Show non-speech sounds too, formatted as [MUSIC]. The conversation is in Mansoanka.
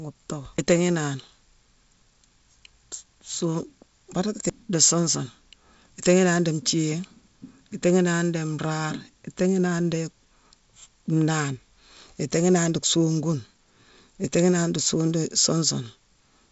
[UNINTELLIGIBLE] itééghi inaane. Songune-battatitane-dii suun sune, itééghi inaane dii nthiigh, itééghi inaane dii nraare, itééghi inaane dii nnaane, itééghi inaane dii songune, itééghi inaane dii songune dii suun sune,